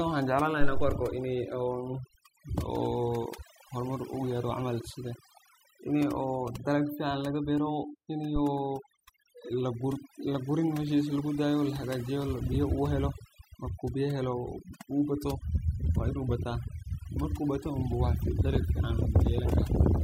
waxan jeclan laha in an kuarko inii oo hormar uu garo camal sida inii oo dalag fican lagabero, inii oo lagurin oo meshisa lugudayo lahagajiyo oo biyo uu helo marku biyo helo wainu bataa marku bato unu dalag fican yelani kara.